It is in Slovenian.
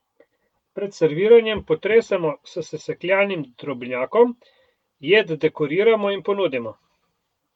Pred serviranjem potresemo s sesekljanim drobnjakom, jed dekoriramo in ponudimo.